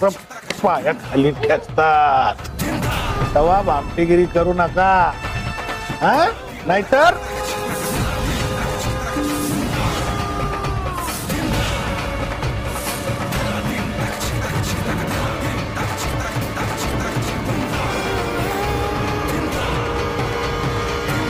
पाया खाली ठेचतात तवा भामटेगिरी करू नका हा नाहीतर